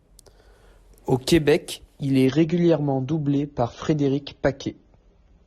Au Québec, il est régulièrement doublé par Frédéric Paquet.